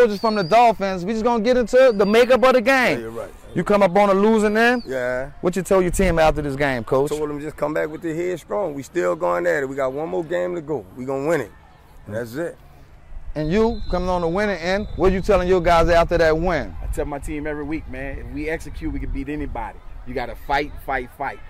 coaches from the Dolphins. We just gonna get into the makeup of the game. Yeah, you're right. You come up on a losing end? Yeah. What you tell your team after this game, coach? Told them just come back with their head strong. We still going at it. We got one more game to go. We gonna win it. That's it. And you coming on the winning end, what you telling your guys after that win? I tell my team every week, man, if we execute, we can beat anybody. You gotta fight, fight, fight.